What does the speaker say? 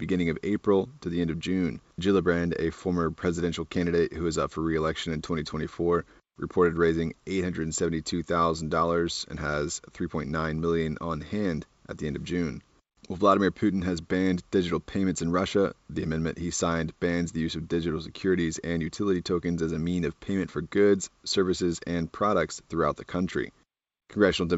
beginning of April to the end of June. Gillibrand, a former presidential candidate who is up for re election in 2024, reported raising $872,000 and has 3.9 million on hand at the end of June. Well, Vladimir Putin has banned digital payments in Russia. The amendment he signed bans the use of digital securities and utility tokens as a mean of payment for goods, services, and products throughout the country. Congressional